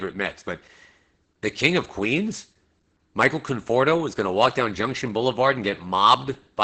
Mets, but the king of Queens? Michael Conforto is going to walk down Junction Boulevard and get mobbed